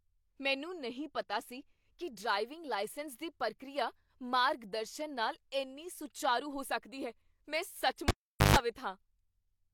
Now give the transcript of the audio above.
ਮੈਨੂੰ ਨਹੀਂ ਪਤਾ ਸੀ ਕੀ ਡਰਾਈਵਿੰਗ ਲਾਇਸੈਂਸ ਦੀ ਪ੍ਰਕਿਰਿਆ ਮਾਰਗਦਰਸ਼ਨ ਨਾਲ ਇੰਨੀ ਸੁਚਾਰੂ ਹੋ ਸਕਦੀ ਹੈ। ਮੈਂ ਸੱਚਮੁੱਚ ਪ੍ਰਭਾਵਿਤ ਹਾਂ!